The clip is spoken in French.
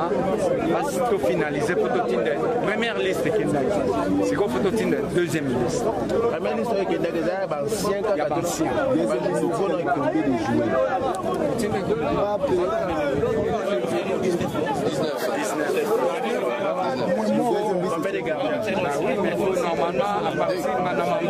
à finaliser première liste C'est quoi deuxième liste. Première liste il y a deuxième liste, les